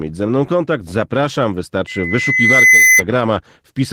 mieć ze mną kontakt, zapraszam. Wystarczy wyszukiwarkę Instagrama, wpisać